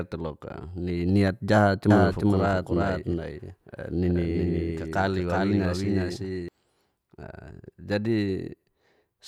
niniat jahat cumana fukurat nai nini kakali wawinasi jadi